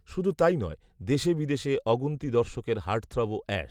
শুধু তাই নয় দেশে বিদেশে অগুন্তি দর্শকের হার্টথ্রবও অ্যাশ